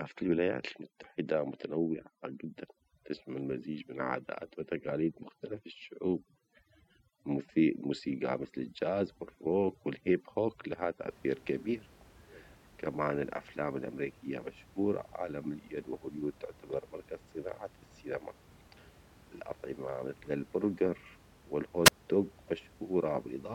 الولايات المتحدة متنوعة جدًا وتسمى المزيج من عادات وتجاليد مختلف الشعوب، موسي موسيجى مثل الجازو الروب و الهيب هوب لها تأثير كبير، كمان الأفلام الأمريكية مشهورة عالميًا وهوليود تعتبر مركز صناعة السينما. الأطعمة مثل البرجر والهوت دوج مشهورة، بالإضافة